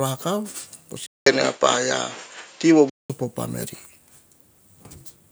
vakav, te sisio na paia ti vovoso po pameli.